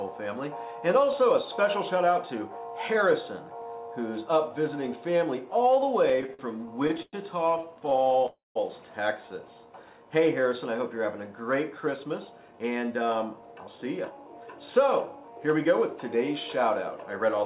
whole family. And also a special shout out to Harrison who's up visiting family all the way from Wichita Falls, Texas. Hey Harrison, I hope you're having a great Christmas and um, I'll see you. So, here we go with today's shout out. I read all those off